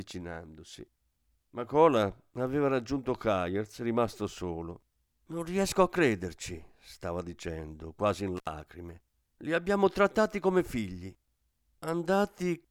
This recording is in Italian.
avvicinandosi. Ma Cola aveva raggiunto Kayers rimasto solo. Non riesco a crederci, stava dicendo, quasi in lacrime. Li abbiamo trattati come figli, andati